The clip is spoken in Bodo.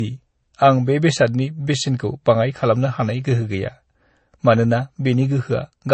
दि आं बे बेसादनि बेसेनखौ बाङाइ खालामनो हानाय गोहो गैया, मानोना बेनि गोहोआ